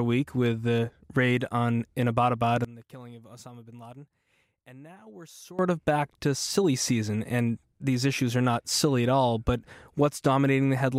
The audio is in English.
week with the raid on in Abbottabad and the killing of Osama bin Laden. And now we're sort of back to silly season. And these issues are not silly at all, but what's dominating the